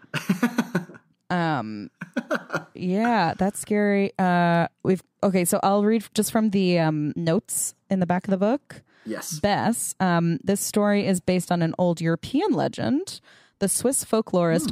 um yeah, that's scary. Uh we've okay, so I'll read just from the um notes in the back of the book. Yes. Bess, um this story is based on an old European legend. The Swiss folklorist